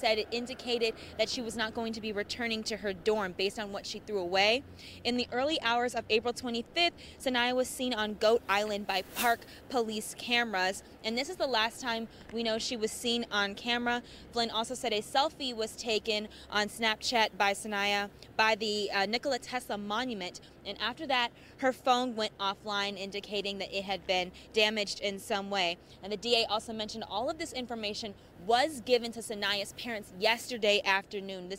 said it indicated that she was not going to be returning to her dorm based on what she threw away. In the early hours of April 25th, Saniyya was seen on Goat Island by park police cameras. And this is the last time we know she was seen on camera. Flynn also said a selfie was taken on Snapchat by Sanaya by the uh, Nikola Tesla monument. And after that, her phone went offline, indicating that it had been damaged in some way. And the DA also mentioned all of this information was given to Saniyya's parents yesterday afternoon. This